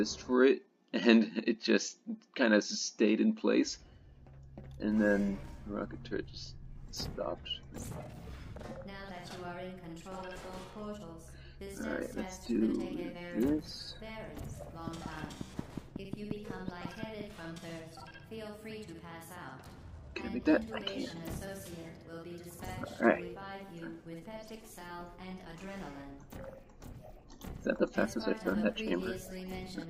for it, and it just kind of stayed in place. And then the rocket turret just stopped. Now that you are in control of all portals, this Alright, let's do very Varies, long time. If you become lightheaded from thirst, feel free to pass out. Can I make that? I can't. Alright. Is that the fastest I've done that chamber?